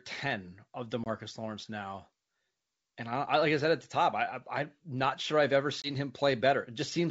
ten of Demarcus Lawrence now, and I, I like I said at the top, I, I I'm not sure I've ever seen him play better. It just seems